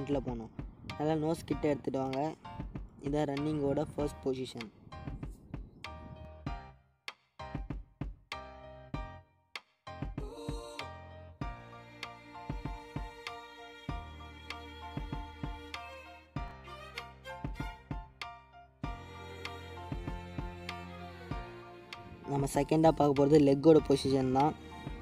ஃப்ரண்ட்டில் போகணும் நல்லா நோஸ் கிட்டே எடுத்துகிட்டு வாங்க இதான் ரன்னிங்கோட ஃபர்ஸ்ட் பொசிஷன் நம்ம செகண்டாக பார்க்க போகிறது லெக்கோட பொசிஷன் தான்